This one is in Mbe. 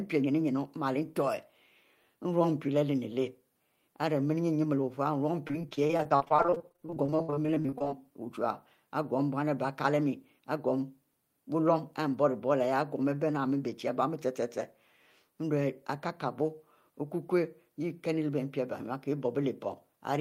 npie ninu-ninu rum mpi leh lern ihieh, ari mile yuinu leh-wufurri leh ogum ari mile ogum, lbum bon aribie akieh mieh wuluom arikieh mieh, ibenia-biechie abie mieh, ku-kwuo, leh mpi abe nuine kie-bie bui kieh, kukwu leh bie